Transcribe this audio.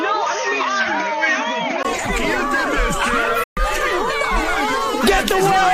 Get the whale